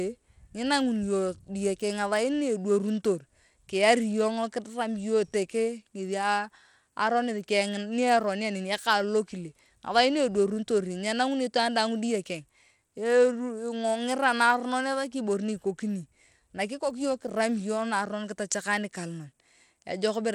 nyinanguni iyong deyee keng kiari iyong kirami iyong eteke aronith keng ngina ni eronia neni ngathain na eduarinitor nyenanguni itawaan dang diyete keng eeru ingirangira ethaki ibore ni ikokini nakikook yong kirami iyong nikaronon kitachaka nakikook yong kirami iyong nikaronon kitachaka nikala ejok ibere